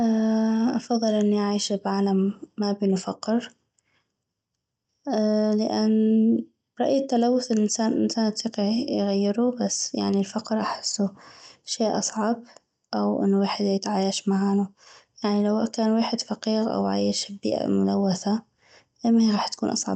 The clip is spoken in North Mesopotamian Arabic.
افضل اني اعيش بعالم ما بينو فقر لان برايي التلوث الانسان يطيق يغيرو بس يعني الفقر احسو شي اصعب او انو ويحد يتعايش معانو يعني لو كان ويحد فقيغ او عيش ببيئة ملوثة ايمهي غاح تكون اصعب